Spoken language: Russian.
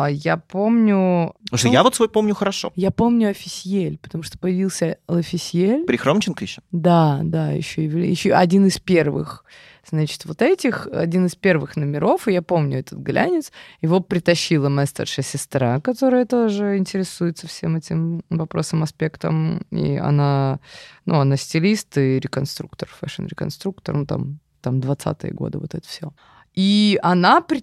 я помню... Потому что ну, я вот свой помню хорошо. Я помню офисиель, потому что появился офисиель. При Хромченко еще? Да, да, еще, еще один из первых. Значит, вот этих, один из первых номеров, и я помню этот глянец, его притащила моя старшая сестра, которая тоже интересуется всем этим вопросом, аспектом, и она, ну, она стилист и реконструктор, фэшн-реконструктор, ну, там, там 20-е годы, вот это все. И она